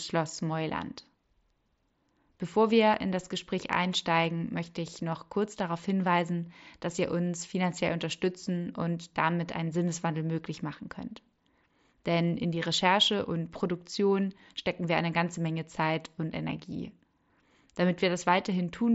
Schloss Meuland. Bevor wir in das Gespräch einsteigen, möchte ich noch kurz darauf hinweisen, dass ihr uns finanziell unterstützen und damit einen Sinneswandel möglich machen könnt. Denn in die Recherche und Produktion stecken wir eine ganze Menge Zeit und Energie. Damit wir das weiterhin tun